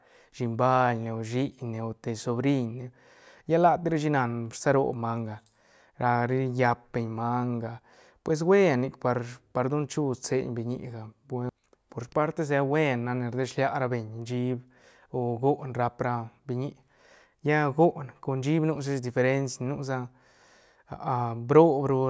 siñbalnie o shiñne o te sobriñ ne lla la ti rashi nan rsa roob manga ra ri llap beñ manga pues buen nic par- par don chu seiñ biñiga por sparta sigac buen nac ne rdes shilia ra beñ chiib o goon rap ra biñi lla goon con chiib nu sa diferencine nu sa broob ru